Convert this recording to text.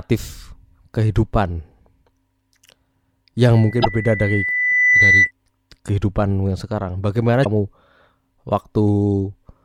alternatif kehidupan yang mungkin berbeda dari dari kehidupanmu yang sekarang? Bagaimana kamu waktu